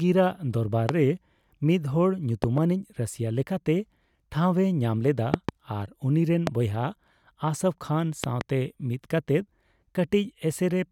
ᱡᱟᱦᱟᱝᱜᱤᱨᱟᱜ ᱫᱚᱨᱵᱟᱨ ᱨᱮ ᱢᱤᱫᱦᱚᱲ ᱧᱩᱛᱩᱢᱟᱱᱤᱡ ᱨᱟᱥᱤᱭ ᱞᱮᱠᱟᱛᱮ ᱴᱷᱟᱸᱣ ᱮ ᱧᱟᱢ ᱞᱮᱫᱟ, ᱟᱨ ᱩᱱᱤ ᱨᱮᱱ ᱵᱚᱭᱦᱟ ᱟᱥᱯᱷ ᱠᱷᱟᱱ ᱥᱟᱣᱛᱮ ᱢᱤᱫᱠᱟᱛᱮᱜ ᱠᱟᱴᱤᱪ ᱮᱥᱮᱨ ᱮ